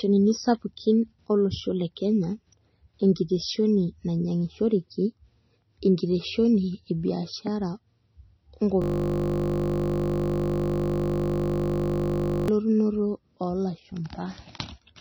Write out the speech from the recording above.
nkiteshenini sapukin olosho lekenya enkiteshoni nainyiangishoreki , enkiteshoni ebiashara onkopisini welotunoto olashumba .